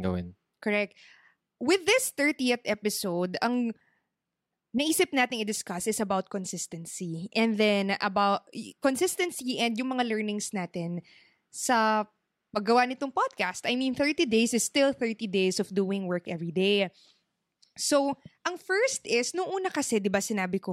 gawin? Correct with this 30th episode, ang naisip nating i-discuss is about consistency. And then about consistency and yung mga learnings natin sa paggawa nitong podcast. I mean, 30 days is still 30 days of doing work every day. So, ang first is, noong una kasi, di ba sinabi ko